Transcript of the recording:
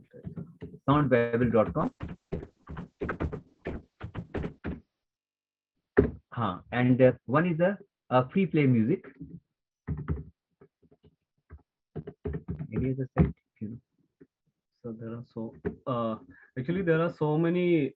soundbible.com. Huh. And uh, one is a, uh, free play music. Maybe the site. So there are so uh, actually there are so many